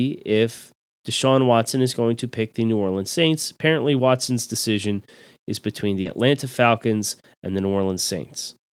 if Deshaun Watson is going to pick the New Orleans Saints. Apparently, Watson's decision is between the Atlanta Falcons and the New Orleans Saints.